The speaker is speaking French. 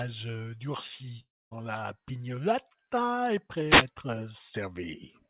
durcit le pignolata est prête à être servie.